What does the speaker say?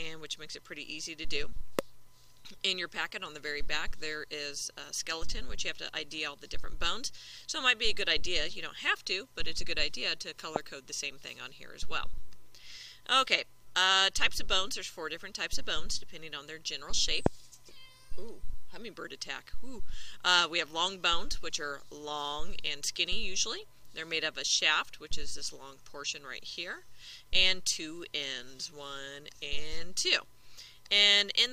and which makes it pretty easy to do. In your packet on the very back there is a skeleton which you have to ID all the different bones. So it might be a good idea, you don't have to, but it's a good idea to color code the same thing on here as well. Okay, uh, types of bones, there's four different types of bones depending on their general shape. Ooh, hummingbird attack. Ooh. Uh, we have long bones, which are long and skinny usually. They're made of a shaft, which is this long portion right here, and two ends, one and two. And in